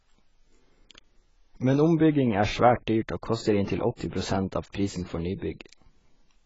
Men ombygging er svært dyrt, og koster inntil 80 prosent av prisen for nybygg.